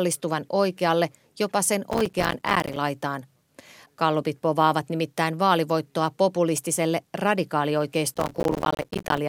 kallistuvan oikealle, jopa sen oikeaan äärilaitaan. Kallupit povaavat nimittäin vaalivoittoa populistiselle radikaalioikeistoon kuuluvalle Italian